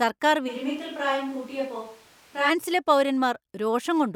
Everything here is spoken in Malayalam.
സർക്കാർ വിരമിക്കൽപ്രായം കൂട്ടിയപ്പോ ഫ്രാൻസിലെ പൗരന്മാർ രോഷം കൊണ്ടു.